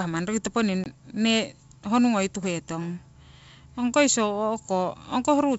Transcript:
manni toponing neworohetong ne honungoi tuhetong. Ong koiso o'ko ong koh roots